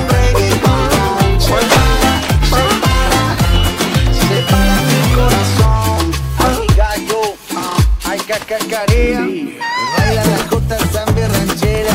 cacarea, sí. baila la jota samba ranchera,